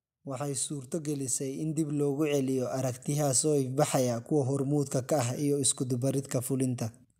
Waxay suurtogelisay in dib loogu celiyo aragtiyaha soo ifbaxaya kuwa hormuudka ka ah iyo isku dubaridka fulinta.